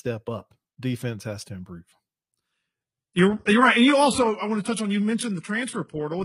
step up, defense has to improve. You're you're right, and you also I want to touch on. You mentioned the transfer portal, and